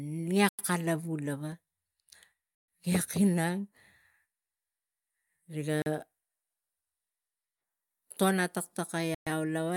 ngek alavu lava ngek inang riga ton a taktekau